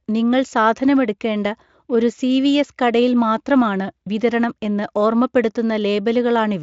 നിങ്ങൾ സാധനം എടുക്കേണ്ട ഒരു സി വി എസ് കടയിൽ മാത്രമാണ് വിതരണം എന്ന് ഓർമ്മപ്പെടുത്തുന്ന ലേബലുകളാണിവ.